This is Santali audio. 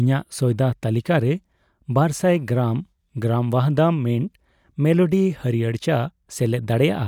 ᱤᱧᱟᱹᱜ ᱥᱚᱭᱫᱟ ᱛᱟᱹᱞᱤᱠᱟᱨᱮ ᱵᱟᱨᱥᱟᱭ ᱜᱨᱟᱢ ,ᱜᱨᱟᱢ ᱣᱟᱦᱫᱟᱢ ᱢᱤᱱᱴ ᱢᱮᱞᱳᱰᱤ ᱦᱟᱲᱭᱟᱹᱨ ᱪᱟ ᱥᱮᱞᱮᱫ ᱫᱟᱲᱮᱭᱟᱜᱼᱟ